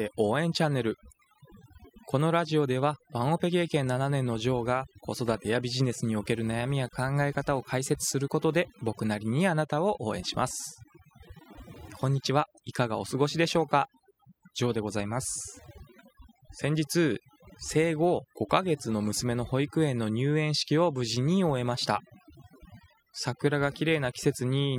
て応援チャンネル。このラジオではワンオペ経験7年のジョーが子育てやビジネスにおける悩みや考え方を解説することで僕なりにあなたを応援します。こんにちは。いかがお過ごしでしょうかジョーでございます。先日、生後5ヶ月の娘の保育園の入園式を無事に終えました。桜が綺麗な季節に